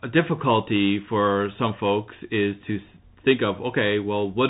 a difficulty for some folks is to think of okay, well, what